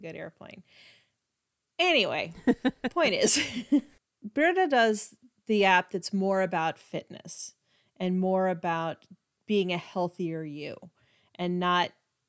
good airplane. Anyway, point is, Britta does the app that's more about fitness and more about being a healthier you and not